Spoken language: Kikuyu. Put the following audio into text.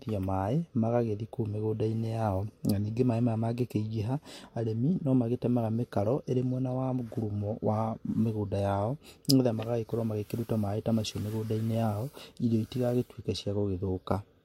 maĩ magathi kũu mĩgũnda-inĩ yao. Na ningĩ maĩ maya mangĩkĩingĩha, arĩmi no magĩtemaga mĩkaro ĩrĩ mwena wa ngurumo wa mĩgũnda yao, nĩ getha magagĩkorwo magĩkĩruta maĩ ta macio mĩgũnda-inĩ yao irio itigagĩtuĩke cia gũgĩthũka.